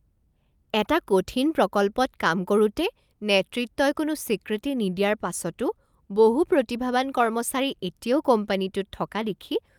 এটা কঠিন প্ৰকল্পত কাম কৰোঁতে নেতৃত্বই কোনো স্বীকৃতি নিদিয়াৰ পাছতো বহু প্ৰতিভাৱান কৰ্মচাৰী এতিয়াও কোম্পানীটোত থকা দেখি